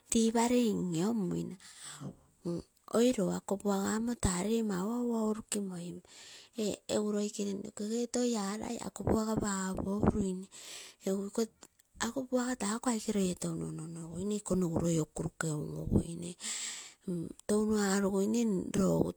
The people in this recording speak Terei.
uparei in inamuina. Oiro ako puaga kamo taa lee ama ououruki moing, egu loikene nokege toi arai ako puaga egu akoo touno ono onoguine. Loi okuruke, touno aruguine loo egu